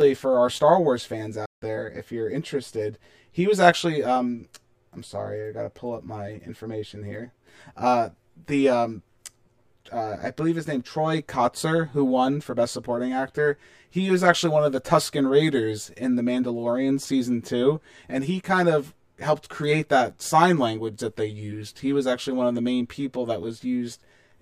for our Star Wars fans out there. If you're interested, he was actually. Um, I'm sorry, I got to pull up my information here. Uh, the um, uh, I believe his name Troy Kotsur, who won for Best Supporting Actor. He was actually one of the Tusken Raiders in The Mandalorian season two, and he kind of helped create that sign language that they used. He was actually one of the main people that was used